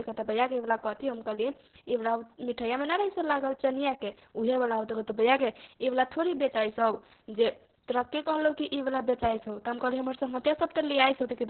कहैता बैयागे इ बाला कथी हौ त हम कहली इ बाला मिठाइयामे ना रहइसउ लागल चानीयाके उहे बाला हउ । त कथी कहइता बैयागे इ बाला थोरी बेचाइसउ जे तोरा के कहलउ इ बाला बेचाइसउ? त हम कहली हमर संगघतीया सब लेताइसउ । त किदो